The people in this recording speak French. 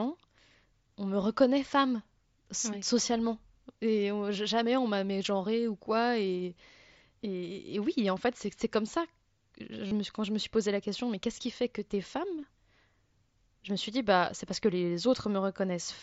on me reconnaît femme socialement. Et jamais on m'a mégenrée ou quoi. Et, et, oui, en fait, c'est comme ça. Je me, quand je me suis posé la question, mais qu'est-ce qui fait que t'es femme Je me suis dit, bah, c'est parce que les autres me reconnaissent